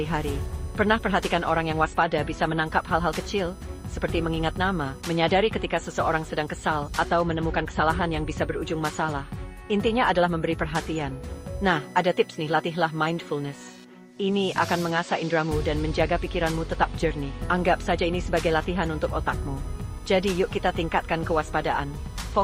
sehari-hari. Pernah perhatikan orang yang waspada bisa menangkap hal-hal kecil, seperti mengingat nama, menyadari ketika seseorang sedang kesal, atau menemukan kesalahan yang bisa berujung masalah. Intinya adalah memberi perhatian. Nah, ada tips nih, latihlah mindfulness. Ini akan mengasah indramu dan menjaga pikiranmu tetap jernih. Anggap saja ini sebagai latihan untuk otakmu. Jadi yuk kita tingkatkan kewaspadaan